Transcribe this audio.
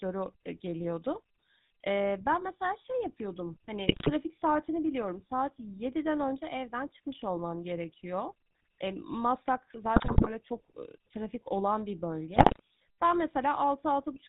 e, geliyordu E, ben mesela şey yapıyordum hani trafik saatini biliyorum saat yediden önce evden çıkmış olmam gerekiyor E, Maslak zaten böyle çok e, trafik olan bir bölge. Ben mesela altı altı buçuk